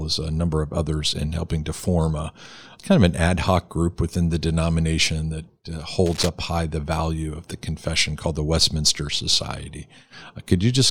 as a number of others, in helping to form a kind of an ad hoc group within the denomination that uh, holds up high the value of the confession called the Westminster Society. Uh, could you just